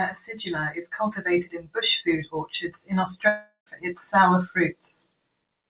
acidula is cultivated in bush food orchards in Australia for its sour fruits.